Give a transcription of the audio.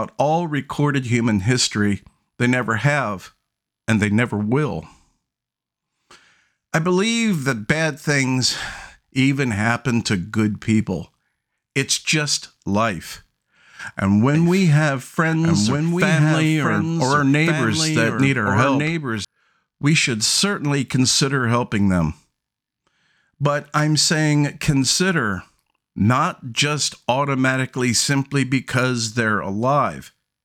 all recorded human history, they never have and they never will. I believe that bad things even happen to good people. It's just life. And when we have friends or family or, or our neighbors that need our help, we should certainly consider helping them. But I'm saying consider not just automatically simply because they're alive.